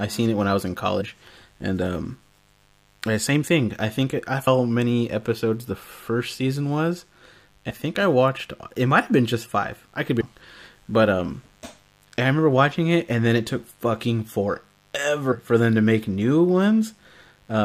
I seen it when I was in college, and um, same thing. I think it, I how many episodes the first season was, think I watched. It might have been just five. I could be wrong, but um, I remember watching it, and then it took fucking forever for them to make new ones.